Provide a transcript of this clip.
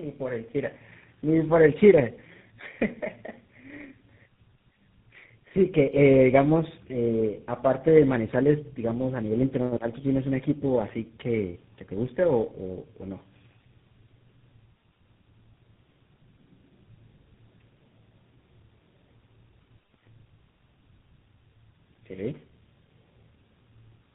ni por el chira. Ni por el chira. Sí, que eh, digamos, eh, aparte de Manizales, digamos, a nivel internacional, ¿tú tienes un equipo así que, que te guste o, o- o no? Sí.